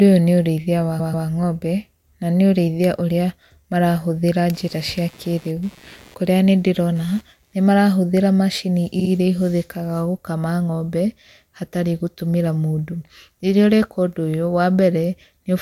ũyũ nĩ ũrĩithia wa ng'ombe, na nĩ ũrĩithia ũrĩa marahũthĩra njĩra cia kĩrĩu, kũrĩa nĩ ndĩrona, nĩ marahũthĩra macini irĩa ihũthĩkaga gũkama ng'ombe hatarĩ gũtũmĩra mũndũ. Rĩrĩa ũreka ũndũ ũyũ, wa mbere nĩ